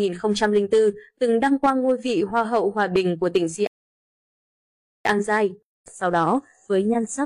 2004, từng đăng quang ngôi vị Hoa hậu Hòa bình của tỉnh Siang Giai. Sau đó, với nhan sắc